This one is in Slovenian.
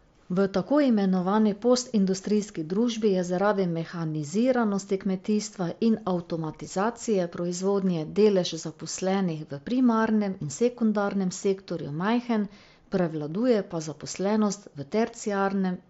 V tako imenovani postindustrijski družbi je zaradi mehaniziranosti kmetijstva in avtomatizacije proizvodnje delež zaposlenih v primarnem in sekundarnem sektorju majhen, prevladuje pa zaposlenost v terciarnem